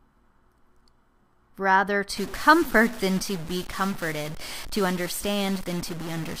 rather to comfort than to be comforted, to understand than to be